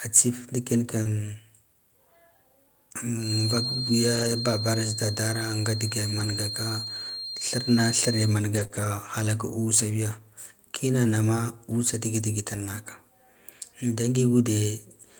a tsif ndiken kann vak ya ba bar zi dadara nga dige mangaka thirna thire mangaka halak usa biya kina na ma usa digid-digid haka da ngid ude